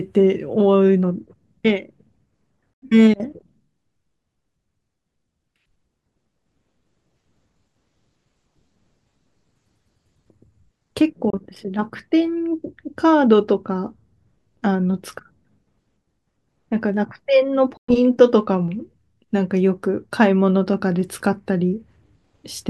て思うので、ね結構私楽天カードとか、あの、使う、なんか楽天のポイントとかも、なんかよく買い物とかで使ったりして